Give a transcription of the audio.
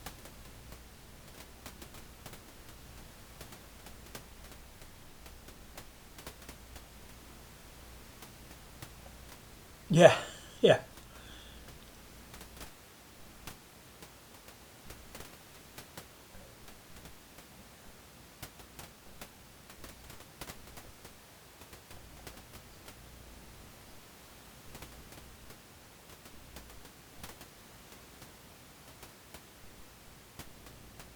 Yeah, yeah.